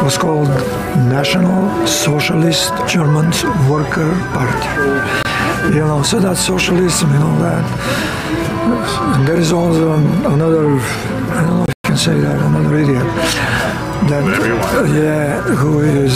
was called National Socialist German Worker Party. You know, so that's socialism and all that. And there is also another, I don't know if you can say that, another idiot that uh, yeah, who is